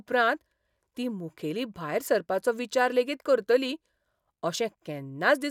उपरांत, ती मुखेली भायर सरपाचो विचार लेगीत करतली अशें केन्नाच